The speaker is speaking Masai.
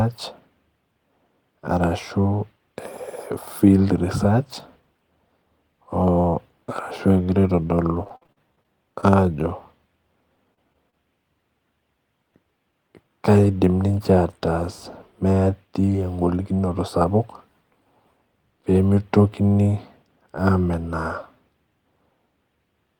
ashu field research o arashu egira aitadolu ajo keidim ninche aatas metii engolikino sapuk pemitoki amenaa